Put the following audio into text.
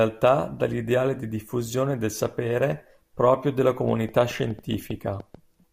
realtà dall'ideale di diffusione del sapere proprio della comunità scientifica.